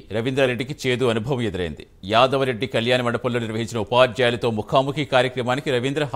రవీంద్రారెడ్డికి చేదు అనుభవం ఎదురైంది యాదవరెడ్డి కళ్యాణ మండపంలో నిర్వహించిన ఉపాధ్యాయులతో ముఖాముఖి కార్యక్రమానికి రవీంద్ర